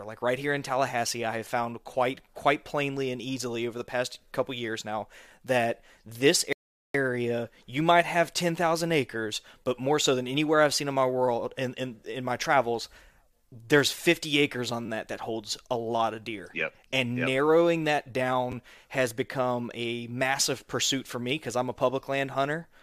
Like right here in Tallahassee, I have found quite quite plainly and easily over the past couple years now that this area you might have 10,000 acres, but more so than anywhere I've seen in my world in in, in my travels, there's 50 acres on that that holds a lot of deer. Yep. And yep. narrowing that down has become a massive pursuit for me because I'm a public land hunter